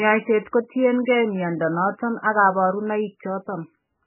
Kanyaiset ko tien gee mnyondo noton ag kabarunaik choton